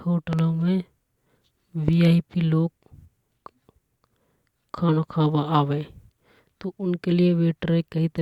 होटलों में वीआईपी लोग खाना खाबा आवे तो उनके लिए वेटर अ कई